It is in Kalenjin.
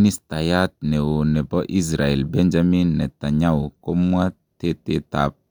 Ministayat ne o ne bo Israel Benjamin Netanyau komwa tetetab